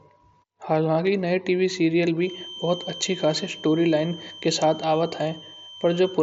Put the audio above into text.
हालांकि नऐ TV serial भी बहुत अच्छे खासे स्टोरी लाइन के साथ आवत हैं। पर जो